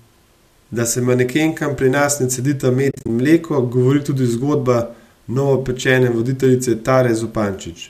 Da se manekenkam pri nas ne cedita med in mleko, govori tudi zgodba novopečene voditeljice Tare Zupančič.